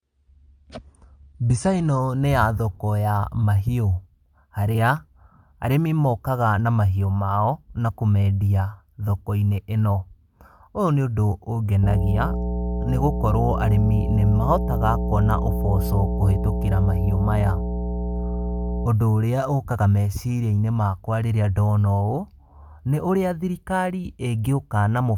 Mbica ĩno nĩ ya thoko ya mahiũ, harĩa arĩmi mokaga na mahiũ mao na kũmendia thoko-inĩ ĩno, ũyũ nĩ ũndũ ũngenagia nĩgũkorwo arĩmi nĩmahotaga kwona ũboco kũhĩtũkĩra mahiũ maya, ũndũ ũrĩa ũkaga meciri-inĩ makwa rĩrĩa ndona ũũ, nĩ ũrĩa thirikari ĩngĩũka na